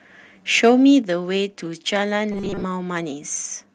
show me the way to Jalan Limau Manis